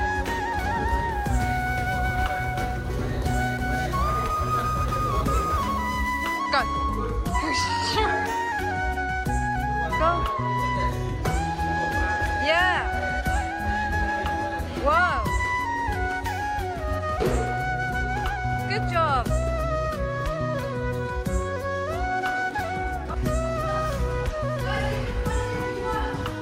Yeah. Whoa.